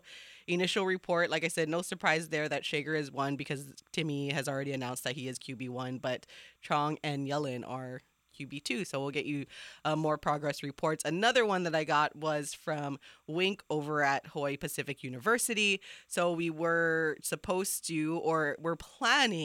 initial report. Like I said, no surprise there that Schager is one because Timmy has already announced that he is QB one, but Chong and Yellen are QB2. So we'll get you uh, more progress reports. Another one that I got was from Wink over at Hawaii Pacific University. So we were supposed to, or we're planning